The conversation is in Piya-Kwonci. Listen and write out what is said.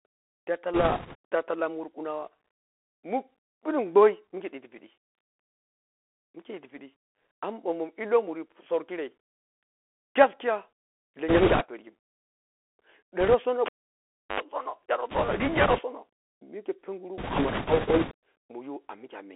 ta talla ta tallamu wurkunawa mug khudun gwoi mike ɗhitipidi mike ɗhi tipidi amma mɓo mun illo muriyo sor kiirei gaskiya lenya mike a pergion ɗan rossono rossonor ya rossono rigi ya rossano mike penguru kam mai